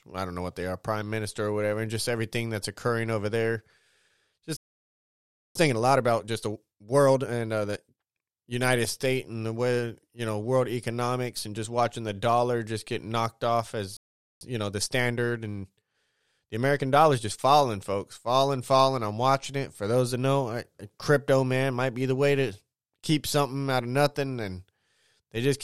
I don't know what they are, prime minister or whatever, and just everything that's occurring over there. Just thinking a lot about just the world and uh, the United States and the way you know world economics and just watching the dollar just get knocked off as you know the standard and the American dollar's just falling, folks, falling, falling. I'm watching it. For those that know, crypto man might be the way to keep something out of nothing, and they just